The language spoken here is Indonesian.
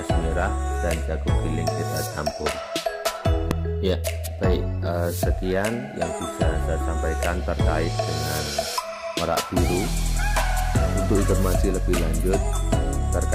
merah dan jagung giling kita campur ya Baik, eh, sekian yang bisa saya sampaikan terkait dengan merak biru. Untuk informasi lebih lanjut terkait